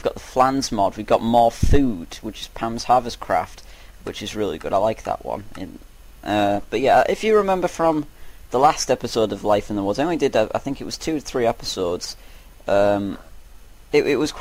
got the Flan's mod. We've got more food, which is Pam's Harvest Craft, which is really good. I like that one. Uh, but yeah, if you remember from the last episode of Life in the Woods, I only did, uh, I think it was two or three episodes. Um, it, it was